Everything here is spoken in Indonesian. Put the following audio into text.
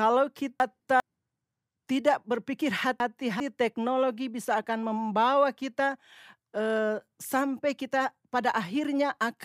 kalau kita tidak berpikir hati-hati, teknologi bisa akan membawa kita uh, sampai kita pada akhirnya